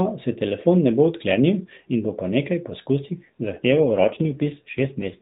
se telefon ne bo odklenil in bo po nekaj poskusih zahteval ročni vpis šestmestne